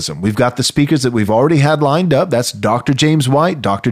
We've got the speakers that we've already had lined up. That's Dr. James White, Dr.